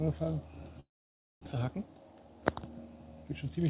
angefangen, reinzuhacken. Geht schon ziemlich